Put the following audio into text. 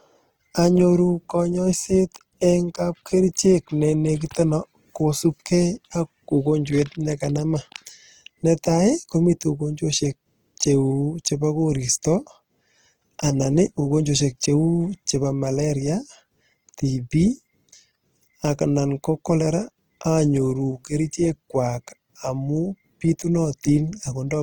Anyoruu konyoset kosubkee ak ugonjwet ne kanamaa netai ii ko ugonjwet ab koristo anan ko malaria TB anan ko choleraa